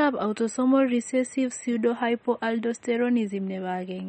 autosomal recessive pseudohypoaldosteronism nebo 1?